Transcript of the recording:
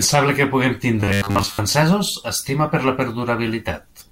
impensable que puguem tindre, com els francesos, estima per la perdurabilitat.